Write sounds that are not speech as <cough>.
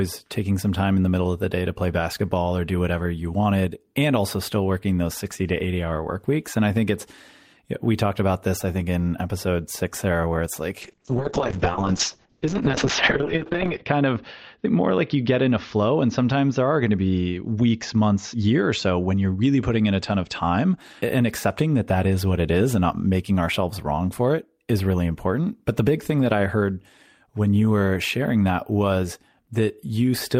was taking some time in the middle of the day to play basketball or do whatever you wanted, and also still working those 60 to 80 hour work weeks. And I think it's, we talked about this, I think, in episode six, Sarah, where it's like work life balance isn't <laughs> necessarily a thing. It kind of more like you get in a flow, and sometimes there are going to be weeks, months, year or so when you're really putting in a ton of time and accepting that that is what it is and not making ourselves wrong for it is really important. But the big thing that I heard when you were sharing that was that you still